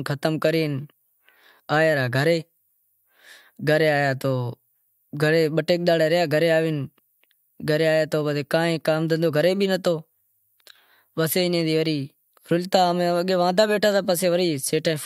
ختم کرے آئے رہا گھرے، گھرے آیا تو بہ ٹے دہاڑا رہیا گھرے کام دہندہو بھی نیں ہتو واندا بیٹھا ہوتا پسے